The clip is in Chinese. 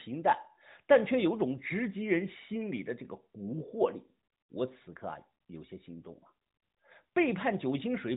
平淡，但却有种直击人心里的这个蛊惑力。我此刻啊，有些心动了。背叛九星水，